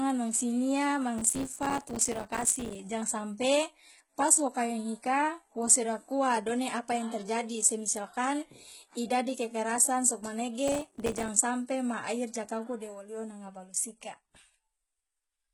ma singia mang sifat wosiodakasi jang sampe pas wo kawing ika wosi odakuwa done apa yang terjadi semisalkan idadi kekerasan sokomanege de jang sampe ma akhir ja kauku de wolio nanga balusika.